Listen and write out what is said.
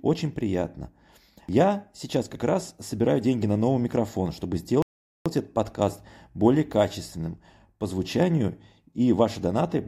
очень приятно. Я сейчас как раз собираю деньги на новый микрофон, чтобы сделать этот подкаст более качественным по звучанию, и ваши донаты